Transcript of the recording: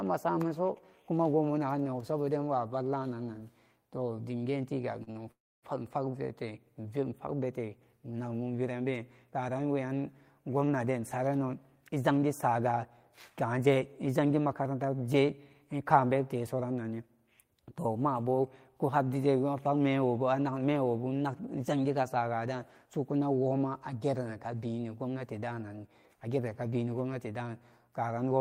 ama samenso kuma gobunangan neba iwavalla nanan gobunagan nebudan iwa valla nanan toh dim getiga ifagbete ifag bete inag bete ivi infagbete mamum viranbe karan weyan gomnaden saren ijangi saga kage izangi makarantade ikabebtesoranni toh mabo kuhabdise mewobu inag mewobu inag zangika saga sukanag woma agerenenbini gobnati dan nan agere bini gobnatidan karan